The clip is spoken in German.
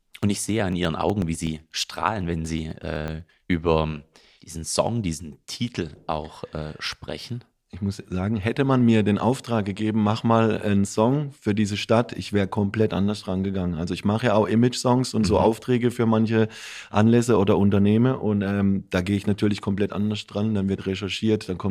Und ich sehe an ihren Augen, wie sie strahlen, wenn sie äh, über diesen Song, diesen Titel auch äh, sprechen ich muss sagen, hätte man mir den Auftrag gegeben, mach mal einen Song für diese Stadt, ich wäre komplett anders rangegangen. Also ich mache ja auch Image-Songs und mhm. so Aufträge für manche Anlässe oder Unternehmen und ähm, da gehe ich natürlich komplett anders dran. Dann wird recherchiert, dann kommt